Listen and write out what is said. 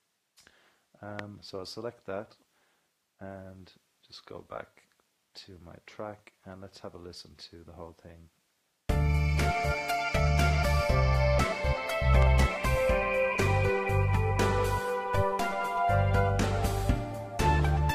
Um, so I'll select that and just go back to my track and let's have a listen to the whole thing.